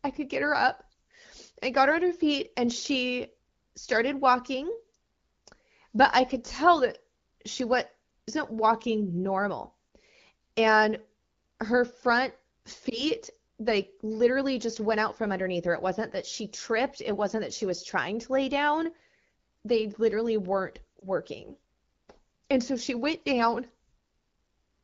I could get her up. I got her on her feet and she started walking, but I could tell that she wasn't walking normal. And her front feet, they literally just went out from underneath her. It wasn't that she tripped, it wasn't that she was trying to lay down. They literally weren't working. And so she went down